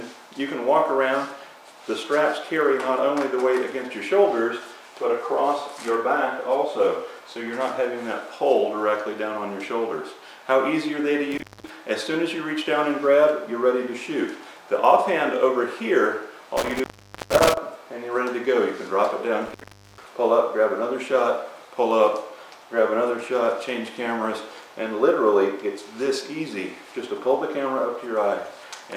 you can walk around. The straps carry not only the weight against your shoulders, but across your back also. So you're not having that pull directly down on your shoulders. How easy are they to As soon as you reach down and grab, you're ready to shoot. The offhand over here all up and you're ready to go. You can drop it down pull up, grab another shot, pull up, grab another shot, change cameras, and literally it's this easy just to pull the camera up to your eye